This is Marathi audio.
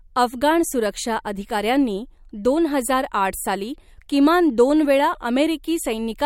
अफगाण सुरक्षा अधिकाऱ्यांनी दोन हजार आठ साली किमान दोनवेळा अमेरिकी सैनिकांवर